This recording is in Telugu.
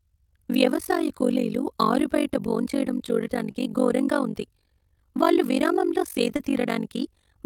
వ్యవసాయ కూలీలు ఆరుబయట భోంచేయడం చూడటానికి ఘోరంగా ఉంది. వాళ్ళు విరామంలో సేదతీరడానికి